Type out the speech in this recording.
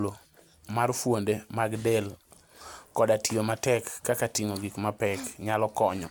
ma fuonde mag del koda tiyo matek, kaka ting'o gik ma pek, nyalo konyo